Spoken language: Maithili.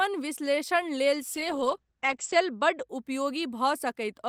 विश्लेषण लेल सेहो एक्सेल बड्ड उपयोगी भऽ सकैत